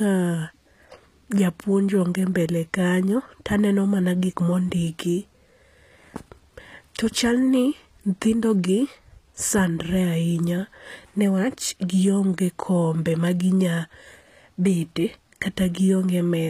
ka japuonj onge mbele knyo to aneno mana gik ma ondiki, to chal ni nyithindo gi sandre ainya ne wach gi onge kombe ma gi nya bede kata gi onge